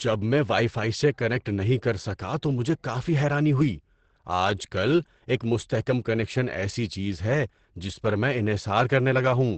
جب میں wifi سے کنیکٹ نہیں کر سکا تو مجھے کافی حیرانی ہوئی۔ آج کل، ایک مستحکم کنکشن ایسی چیز ہے جس پر میں انحصار کرنے لگا ہوں۔